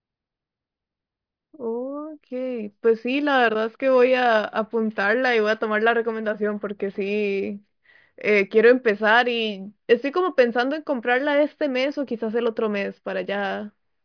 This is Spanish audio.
ok. Pues sí, la verdad es que voy a apuntarla y voy a tomar la recomendación porque sí, eh, quiero empezar y estoy como pensando en comprarla este mes o quizás el otro mes para ya